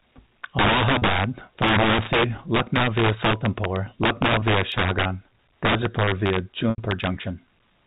Allahababd, Varanasi, Lucknow Via Sultanpur, Lucknow via Shahgan, Ghazipur via Jaunpur junction.